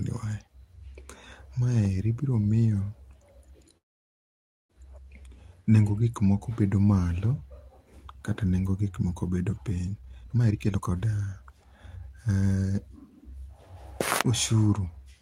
wa. Mae biro miyo nengo gik moko bedo malo kata nengo gik moko bedo piny. Maeri ikelo koda oshuru